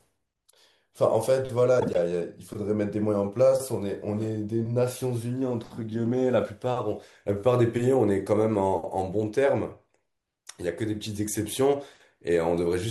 Enfin, en fait, voilà, il y a- il y a- il faudrait mettre des moyens en place. On est, on est des Nations Unies, entre guillemets. La plupart, on- la plupart des pays, on est quand même en, en bon terme. Il n'y a que des petites exceptions. Et on devrait